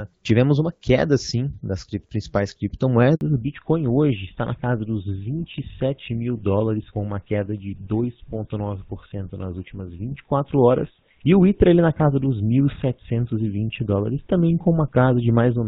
tivemos uma queda sim das cripto, principais criptomoedas. O Bitcoin hoje está na casa dos 27 mil dólares, com uma queda de 2,9% nas últimas 24 horas. E o Ether ali na casa dos 1.720 dólares, também com uma casa de mais ou